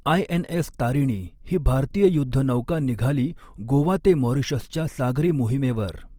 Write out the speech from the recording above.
INS Tarini ही भारतीय युद्धनौका निघाली गोवा ते म़ॉरिशसच्या सागरी मोहिमेवर